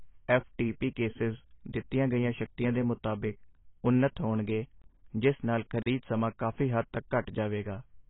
F T P cases ਦਿੱਤੀਆਂ ਗਈਆਂ ਸ਼ਕਤੀਆਂ ਦੇ ਮੁਤਾਬਿਕ ਉੱਨਤ ਹੋਣਗੇ, ਜਿਸ ਨਾਲ ਖ਼ਰੀਦ ਸਮਾਂ ਕਾਫੀ਼ ਹੱਦ ਤੱਕ ਘੱਟ ਜਾਵੇਗਾ।